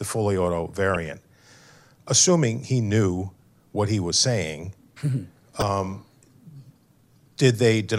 the fully auto variant. Assuming he knew what he was saying, um, did they deny